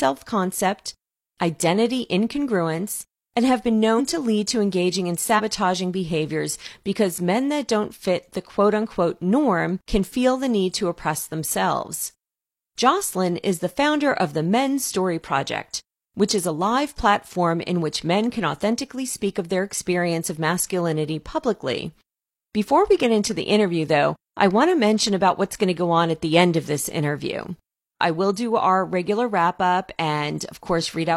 self concept, identity incongruence, and have been known to lead to engaging in sabotaging behaviors because men that don't fit the quote unquote norm can feel the need to oppress themselves. Jocelyn is the founder of the Men's Story Project, which is a live platform in which men can authentically speak of their experience of masculinity publicly. Before we get into the interview, though, I want to mention about what's going to go on at the end of this interview. I will do our regular wrap up and, of course, read out